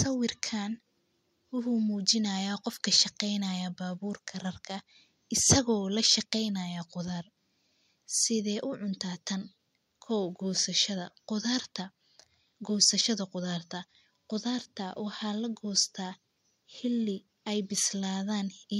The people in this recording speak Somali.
Sawirkan wuxuu mujinayaa qof kashaqeynaya gisashada qudharta, qudharta xili